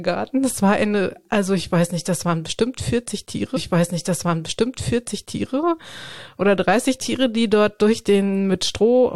Das war eine, also ich weiß nicht, das waren bestimmt 40 Tiere oder 30 Tiere, die dort durch den mit Stroh